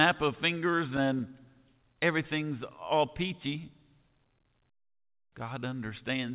snap of fingers and everything's all peachy. God understands